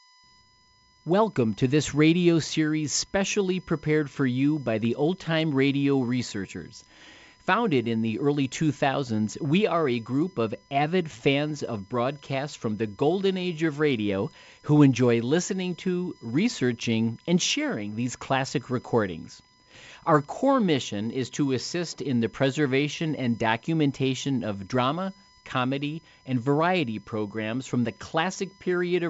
Welcome to this radio series specially prepared for you by the old time radio researchers. Founded in the early 2000s, we are a group of avid fans of broadcasts from the golden age of radio who enjoy listening to, researching, and sharing these classic recordings. Our core mission is to assist in the preservation and documentation of drama, comedy, and variety programs from the classic period of